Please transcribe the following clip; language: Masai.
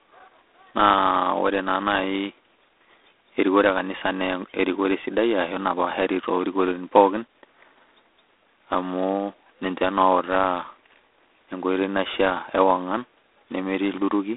naa ore naa nai erikore ekanisa na erikore sidai napashari torikoren pookin, amu ninche na outaa enkoitoi naishaa ewang'an, nemetii ilduruki,